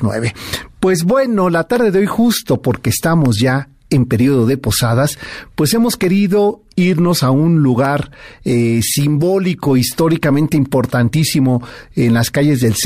nueve? Pues bueno, la tarde de hoy justo porque estamos ya en periodo de posadas, pues hemos querido irnos a un lugar eh, simbólico, históricamente importantísimo en las calles del